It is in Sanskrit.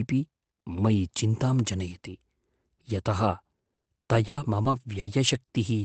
मयि चिन्तां जनयति, यतः तया मम व्ययशक्तिः